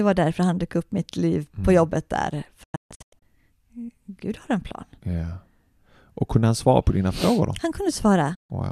var därför han dök upp mitt liv på mm. jobbet där, för att eh, Gud har en plan. Yeah. Och kunde han svara på dina frågor? Då? Han kunde svara. Wow.